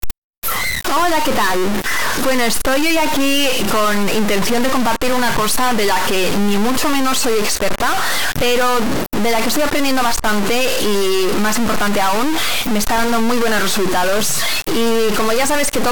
Hola, ¿qué tal? Bueno, estoy hoy aquí con intención de compartir una cosa de la que ni mucho menos soy experta, pero de la que estoy aprendiendo bastante y, más importante aún, me está dando muy buenos resultados. Y como ya sabes que